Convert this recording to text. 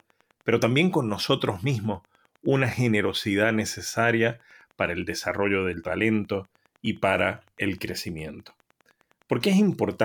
pero también con nosotros mismos, una generosidad necesaria para el desarrollo del talento y para el crecimiento. ¿Por qué es importante